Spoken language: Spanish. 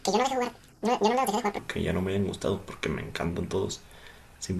Que yo no dejé jugar, yo no, yo no los dejé de jugar porque ya no me hayan gustado, porque me encantan todos.